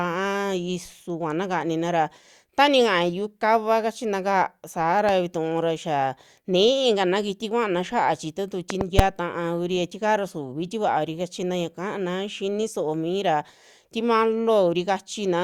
a isuu kuana kanina ra, ta nikaa yu'uka kachina kaa saara vitura xaa niikana kitii kuaana xiaa chi ta tu'u chi ti ntiaa ta'a kuri tika ra subi ti va'a kuri kachina ya kaana xinii soomi ra, tii malooa kuri kachina